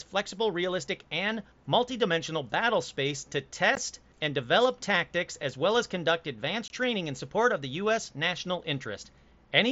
flexible, realistic, and multidimensional battle space to test and develop tactics as well as conduct advanced training in support of the U.S. national interest. Any